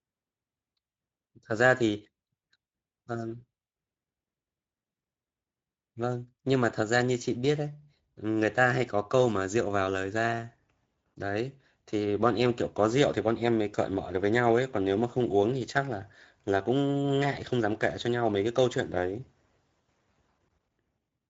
thật ra thì vâng vâng nhưng mà thật ra như chị biết đấy người ta hay có câu mà rượu vào lời ra Đấy, thì bọn em kiểu có rượu thì bọn em mới cởi mở được với nhau ấy, còn nếu mà không uống thì chắc là là cũng ngại không dám kể cho nhau mấy cái câu chuyện đấy.